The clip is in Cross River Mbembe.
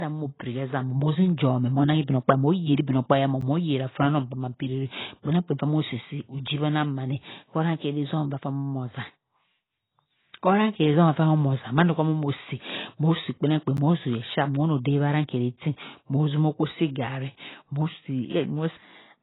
amoh piri hezam momo zinjom moh naghi igbimogkpaabi moh yeri afranong shaman hirarek kpenamkpen amoh si si ojiwa nang mhanekuh orannkheri zom amoh zah kho orannkheri zom amoh omoh zha mando amo moh si moh si kpen nankpen moh zihe cha monoh deweh arankheri tin mozimo ko si garri